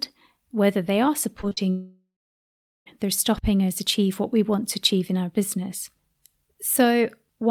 whether they are supporting they're stopping us achieve what we want to achieve in our business. So, why